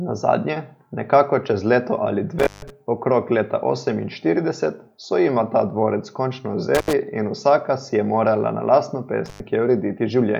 Nazadnje, nekako čez leto ali dve, okrog leta oseminštirideset, so jima ta dvorec končno vzeli in vsaka si je morala na lastno pest nekje urediti